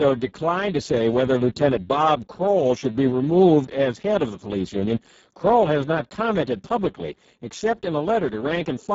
declined to say whether Lieutenant Bob Kroll should be removed as head of the police union. Kroll has not commented publicly, except in a letter to rank and